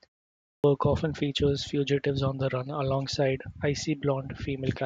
work often features fugitives on the run alongside "icy blonde" female